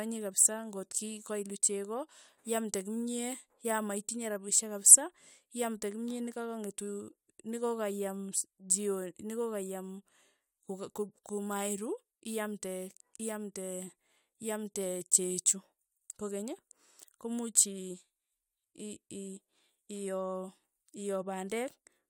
kapisa ngot ki kailu cheko, iamte kimyet, ya maitinye rapishek kapsa, iamte kimyee nekakang'etu nekokaiam chioni nekokaiam koka komairu iamte iamte iamte chechu, kokeny, komuch ii ii ii ioo pandek,